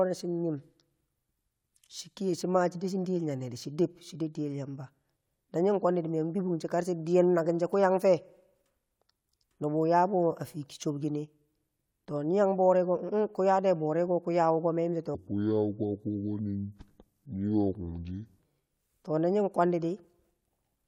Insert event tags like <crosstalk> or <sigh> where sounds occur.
duro shi maa shi deshing di yel nyanne di shi dib di sshi de diyel yamba na nying kwandi mi yang bibungshi kar chib. Diyen naking she ku yang fe? nubu yabu a fi chob kine to, nyi yang bore ko <hesitation> ku ya ade boore ko ku ya wuko nyinh yokunshi to na nying kwandidi,